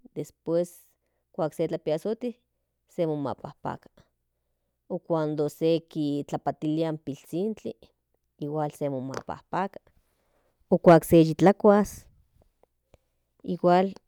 después kuak se tlapiazoti se momapajpaka o cuando se titlapatilia in pinzhinkli igual se momapajpaka o kuak se yi tlakuas igual